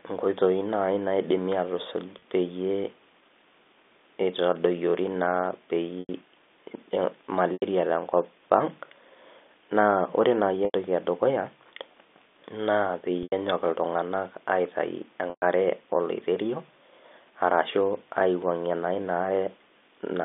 nkoitoi naaji naidimi aatusuj peyie eitadoyiori naa peyie malaria tenkop ang naa. Ore naaji entoki e dukuya naa peyie enyok iltung`anak aitayu enkare oloiterio arashu aiwuang`ie naa ina are